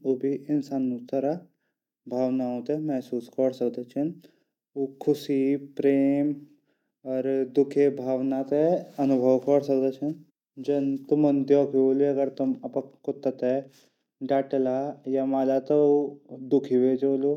भी इंसानों तरह भावनाओ थै महसूस कौर सकदा छन। ऊ खुशी प्रेम दुखा भावना थै अनुभव कौर सकदा छन। जन तुमन देखो होलू अपड कुता थै डाटला तू ऊ दुखी हो जोलू।